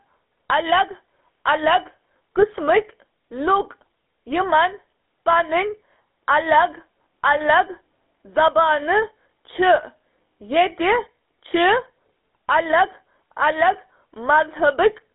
عقائد ، اقدار، آداب تہٕ رسومات۔ ہِنٛدُستان چُھ پوٗرٕ دُنیاہس منٛز پنٛنہِ 'تنوعس منٛز اتحاد' خٲطرٕ مشہوٗر۔ امیُک مطلب چُھ زِ ہندوستان چُھ اکھ متنوع قوم یتہٕ واریاہ مذہبی لوک چِھ پرامن طورس پیٹھ یکوٹہٕ روزان یمن پنٕنۍ مختلف